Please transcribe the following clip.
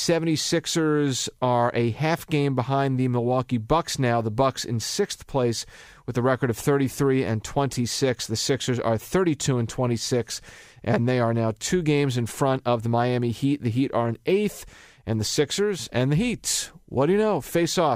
76ers are a half game behind the Milwaukee Bucks now. The Bucks in sixth place with a record of 33 and 26. The Sixers are 32 and 26, and they are now two games in front of the Miami Heat. The Heat are in eighth and the Sixers and the Heat. What do you know? Face off